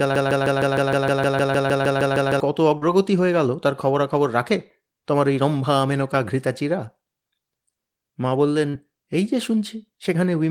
কত অগ্রগতি হয়ে গেল তার খবরাখবর রাখে তোমার এই রম্ভা মেনকা ঘৃতাচিরা মা বললেন এই যে শুনছি সেখানে